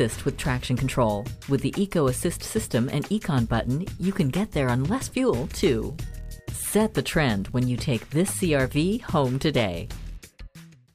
assist with traction control. With the Eco Assist system and Econ button, you can get there on less fuel, too. Set the trend when you take this CRV home today.